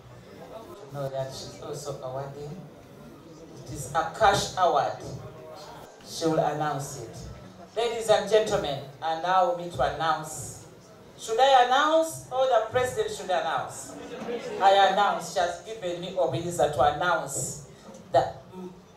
know that she's also awarding. It is a cash award. She will announce it. Ladies and gentlemen, and now me to announce. Should I announce or the president should announce? I announce. She has given me Obinisa to announce the